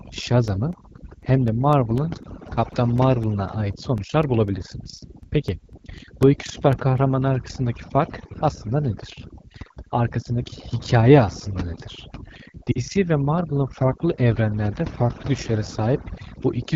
Shazam'ı hem de Marvel'ın Captain Marvel'ına ait sonuçlar bulabilirsiniz. Peki bu iki süper kahramanın arkasındaki fark aslında nedir? arkasındaki hikaye aslında nedir? DC ve Marvel'ın farklı evrenlerde farklı güçlere sahip bu iki